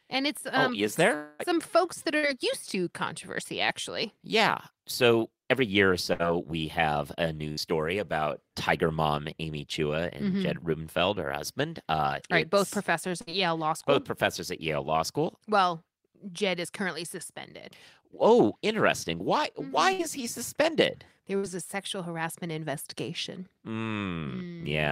And it's oh, um, oh, is there? I, some folks that are used to controversy, actually. Yeah. So every year or so, we have a new story about Tiger Mom Amy Chua and mm-hmm. Jed Rubenfeld, her husband. Uh, right, both professors at Yale Law School. Both professors at Yale Law School. Well, Jed is currently suspended. Oh, interesting. Why? Mm-hmm. Why is he suspended? There was a sexual harassment investigation. Mm, mm Yeah,